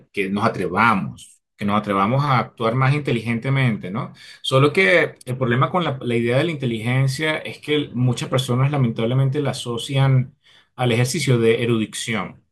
que nos atrevamos, que nos atrevamos a actuar más inteligentemente, ¿no? Solo que el problema con la, la idea de la inteligencia es que muchas personas lamentablemente la asocian al ejercicio de erudición,